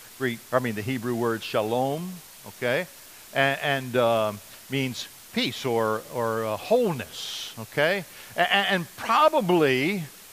Greek, I mean, the Hebrew word shalom, okay? And, and uh, means peace or, or uh, wholeness, okay? And, and probably